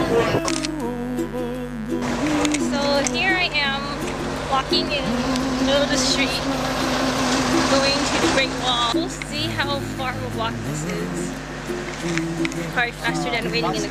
So here I am walking in the middle of the street going to the Great Wall. We'll see how far we will walk this is. Probably faster than waiting in the